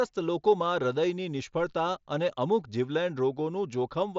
લોકોમાં હૃદયની નિષ્ફળતા અને અમુક જીવલેણ રોગોનું જોખમ